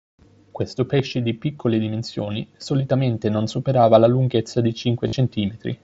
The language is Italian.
Questo pesce di piccole dimensioni solitamente non superava la lunghezza di cinque centimetri.